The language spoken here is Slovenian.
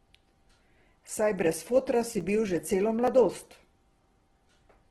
Saj brez fotra si bil že celo mladost.